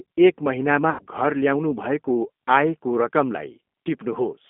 एक महिनामा घर ल्याउनु भएको आयको रकमलाई टिप्नुहोस्।